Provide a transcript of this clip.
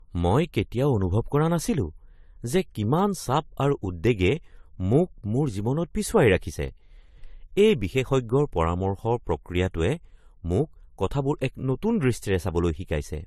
মই কেতিয়াও অনুভৱ কৰা নাছিলো যে কিমান চাপ আৰু উদ্বেগে মোক মোৰ জীৱনত পিছুৱাই ৰাখিছে। এই বিশেষজ্ঞৰ পৰামৰ্শ প্ৰক্ৰিয়াটোৱে মোক কথাবোৰ এক নতুন দৃষ্টিৰে চাবলৈ শিকাইছে!